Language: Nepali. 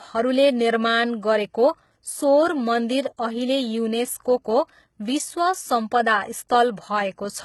निर्माण गरेको सोर मन्दिर अहिले युनेस्कोको विश्व सम्पदा स्थल भएको